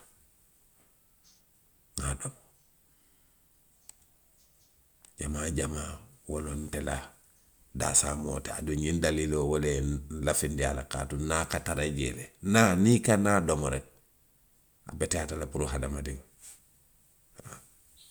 nŋa a domo. jamaa jamaa wo loŋ nte la daasaamoo ti. Aduŋ ňiŋ daliiloo, wo le ye nlafindi a la kaatu naa ka tara jee le. Naa, niŋ i ka naa domo reki, wo beteyaata le puru hadamadiŋo, haa.